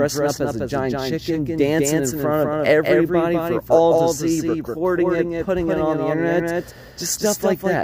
dressing up as a giant chicken, dancing in front of everybody for all to see, recording it, putting it on the internet. Just stuff like